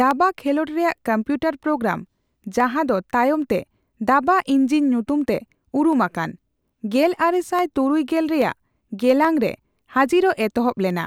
ᱫᱟᱵᱟ ᱠᱷᱮᱞᱚᱸᱰ ᱨᱮᱭᱟᱜ ᱠᱚᱢᱯᱤᱭᱩᱴᱟᱨ ᱯᱳᱜᱨᱟᱢ, ᱡᱟᱦᱟᱸᱫᱚ ᱛᱟᱭᱚᱢᱛᱮ ᱫᱟᱵᱟ ᱤᱧᱡᱤᱱ ᱧᱩᱛᱩᱢᱛᱮ ᱩᱨᱩᱢ ᱟᱠᱟᱱ, ᱜᱮᱞᱟᱨᱮᱥᱟᱭ ᱛᱩᱨᱩᱭ ᱜᱮᱞ ᱨᱮᱭᱟᱜ ᱜᱮᱞᱟᱝᱨᱮ ᱦᱟᱹᱡᱤᱨᱚᱜ ᱮᱛᱚᱦᱚᱵ ᱞᱮᱱᱟ